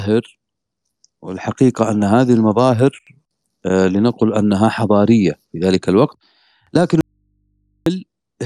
والحقيقة أن هذه المظاهر آه، لنقل أنها حضارية في ذلك الوقت لكن